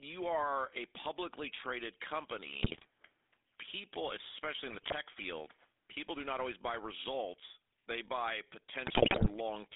you are a publicly traded company, people, especially in the tech field, people do not always buy results, they buy potential for long